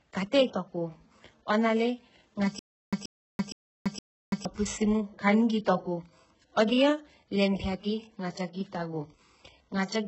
ག་ཅ་གི་ལོ་ཀོས་ཀོཔོས་སེ་མོ་ཏོ་ཀི་གོ་ལེམ་བྱད་དེ་མི་ཏ་ཏི་མཏོག་ན་ང་ཅི་བྱིས་ཕྱ་ཕྱ་ཏོག་ཤིན་ཤིན་ནིན།